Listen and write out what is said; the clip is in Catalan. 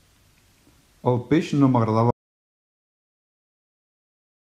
El peix no m'agradava